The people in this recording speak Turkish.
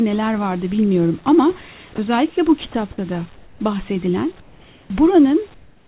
neler vardı bilmiyorum ama özellikle bu kitapta da bahsedilen buranın